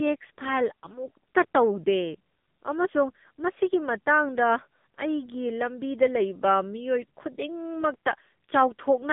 tax file ꯑꯃꯨꯛꯇ ꯇꯧꯗꯦ ꯑꯃꯁꯨꯡ ꯃꯁꯤꯒꯤ ꯃꯇꯥꯡꯗ ꯑꯩꯒꯤ ꯂꯝꯕꯤꯗ ꯂꯩꯕ ꯃꯤꯑꯣꯏ ꯈꯨꯗꯤꯡꯃꯛꯇ ꯆꯥꯎꯊꯣꯛꯅ